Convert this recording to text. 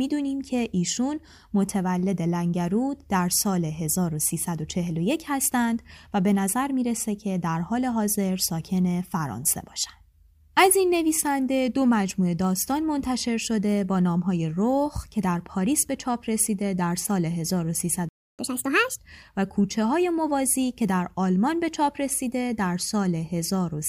میدونیم که ایشون متولد لنگرود در سال 1341 هستند و به نظر میرسه که در حال حاضر ساکن فرانسه باشند از این نویسنده دو مجموعه داستان منتشر شده با نامهای رخ که در پاریس به چاپ رسیده در سال 1368 و کوچه های موازی که در آلمان به چاپ رسیده در سال